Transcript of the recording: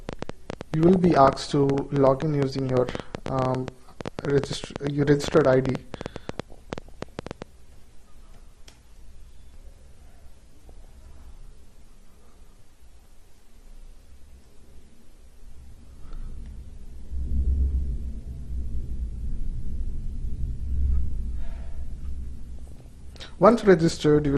you will be asked to log in using your um, your registered ID once registered you